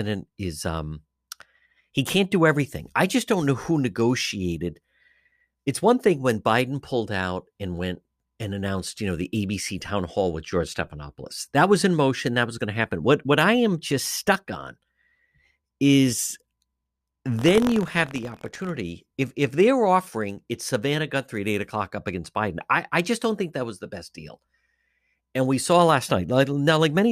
is um, he can't do everything. I just don't know who negotiated. It's one thing when Biden pulled out and went and announced, you know, the ABC town hall with George Stephanopoulos. That was in motion. That was going to happen. What what I am just stuck on is then you have the opportunity. If if they're offering it's Savannah Guthrie at eight o'clock up against Biden, I, I just don't think that was the best deal and we saw last night. Like, now, like many